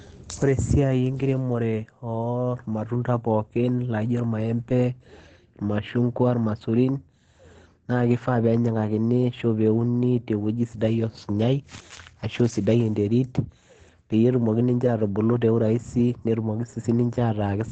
Ore esiai enkiremore ormatunda pookin laijo irmaembe , irmashunkwa, irmaisurin naa kifaa penyikakini ashu peuni tewueji sidai osinyai ashu sidai enterit peyie etumoki ninche atubulu te uraisi netumoki ninche ata ki